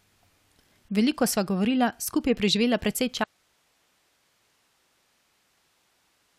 Veliko sva govorila, skupaj preživela precej